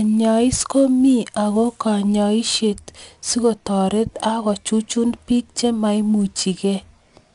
Kenyais ko mii ako kinyaishe sikotaret ak chuchuch piik che maimuchikei